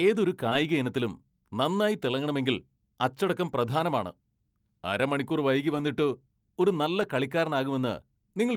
ഏതൊരു കായിക ഇനത്തിലും നന്നായി തിളങ്ങണമെങ്കിൽ അച്ചടക്കം പ്രധാനമാണ്. അരമണിക്കൂർ വൈകി വന്നിട്ട് ഒരു നല്ല കളിക്കാരനാകുമെന്ന് നിങ്ങൾ